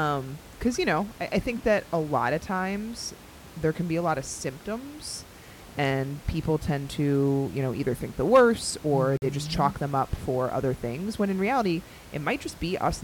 Um, because you know, I, I think that a lot of times there can be a lot of symptoms and people tend to you know either think the worst or they just mm-hmm. chalk them up for other things when in reality it might just be us